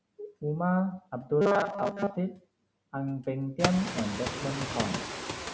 Umar Abdullah Al Khatib Ang Peng Tiam and Desmond Kon